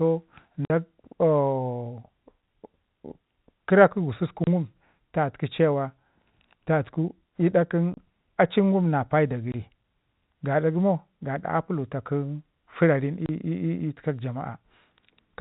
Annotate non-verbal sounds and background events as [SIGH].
so nda [HESITATION] kəra kə gususku ngum tatəku ce wa tatəku ii da kə a cin ngum na paida gəri, gada gəmo gaɗa a puluta kəshashin ii təka jamaa